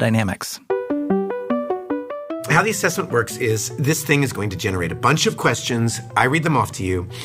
Teledynamics. How the assessment works is this thing is going to generate a bunch of questions. I read them off to you.